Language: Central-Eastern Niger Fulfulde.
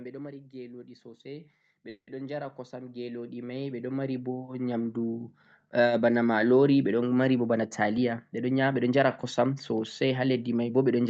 ɓe ɗo mari gyeloɗi sosai, ɓe ɗon jara kosam gyeloɗi mai ɓe ɗon mari bo nyamdu eh bana malori, ɓe ɗon mari bo bana taliya, ɓe ɗon jara kosam sosai ha leddi mai bo ɓe ɗon